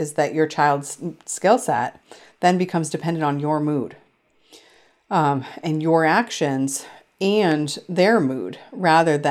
is that your child's skill set then becomes dependent on your mood um, and your actions and their mood rather